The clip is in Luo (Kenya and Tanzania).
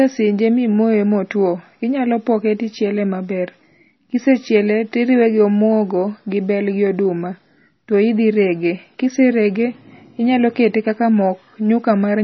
sinje mimoye motuo, inyalo poke tichiele maber. Kisechiele tiriwe gi omuogo gi bel gi oduma to idhi rege. Kiserege tinyalo kete kaka mok nyuka mar